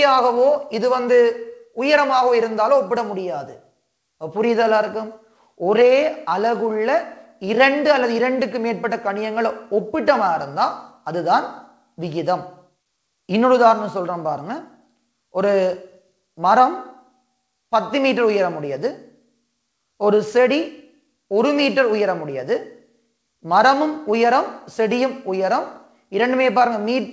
எண்ணிக்கையாகவோ இது வந்து உயரமாகவோ இருந்தாலும் ஒப்பிட முடியாது புரிதலாக இருக்கும் ஒரே அழகுள்ள இரண்டு அல்லது இரண்டுக்கு மேற்பட்ட கணியங்களை ஒப்பிட்டமாக இருந்தால் அதுதான் விகிதம் இன்னொரு உதாரணம் சொல்கிறோம் பாருங்க ஒரு மரம் பத்து மீட்டர் உயர முடியாது ஒரு செடி ஒரு மீட்டர் உயர முடியாது மரமும் உயரம் செடியும் உயரம் இரண்டுமே பாருங்கள் மீட்டர்